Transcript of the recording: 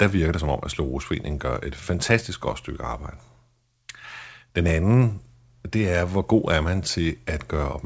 der virker det som om, at Slorosforeningen gør et fantastisk godt stykke arbejde. Den anden, det er, hvor god er man til at gøre